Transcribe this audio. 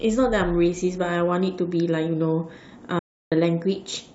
it's not that I'm racist but I want it to be like you know uh language